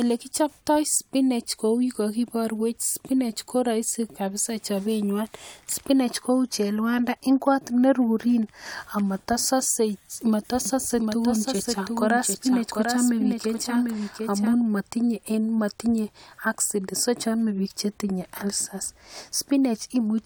Ele kichopto spinach kou yuu kokiboruech spinach koroulisi kabisa chobenywan, spinach kou cheluanda ingwot nerurin amotososen motosose tukun chechang. Koraa spinach kochome bik chechang amun motinye en motinye acid so chome bik chetinye alcers spinach imuche